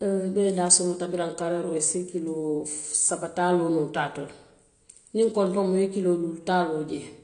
hee i be daasooma tabiraŋ kaleeroo i si kiloo saba taa loo noo taa to le niŋ kontoŋo i ye kiloo luulu taa loo jee,